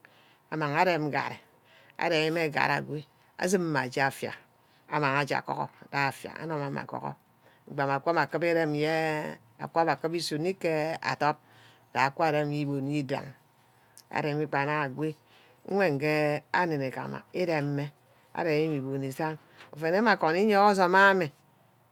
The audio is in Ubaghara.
amag arem garri areme garri ago. asume mme aje afía amang aje aguhu ke affía. anume aguhu ebeme akaba kube. akibe usune ke adop. aka rem îgboni ewi'danghi. aremi bana agwe. nwen nge arigama îremme. arùni ígbon esan. abe mme agoni iyuwor asume ame.